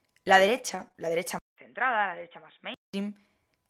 la derecha, la derecha más centrada, la derecha más mainstream,